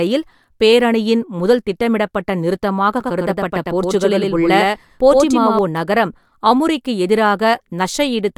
பேரணியின் முதல் திட்டமிடப்பட்ட நிறுத்தமாக கருதப்பட்ட போர்ச்சுகலில் உள்ள போர்டிமாவோ நகரம், அமுரிக்கு எதிராக நஷ்டஈடு